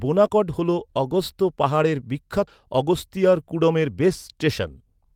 বোনাকড হল অগস্ত্য পাহাড়ের বিখ্যাত অগস্তিয়ারকুডমের বেস স্টেশন।